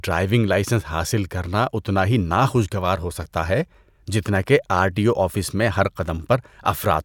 driving licence حاصل کرنا اتنا ہی ناخوشگوار ہو سکتا ہے جتنا کہ آر ٹی او آفس میں ہر قدم پر افراد